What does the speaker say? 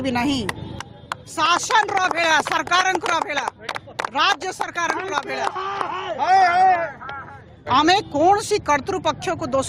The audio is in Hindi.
ନାହିଁ ଶାସନର ଅବହେଳା ସରକାରଙ୍କର ଅବହେଳା राज्य सरकार आम कौन सी कर्तृपक्ष को दोषी